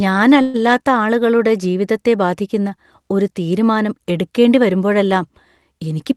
ഞാനല്ലാത്ത ആളുകളുടെ ജീവിതത്തെ ബാധിക്കുന്ന ഒരു തീരുമാനം എടുക്കേണ്ടിവരുമ്പോഴെല്ലാം എനിക്ക്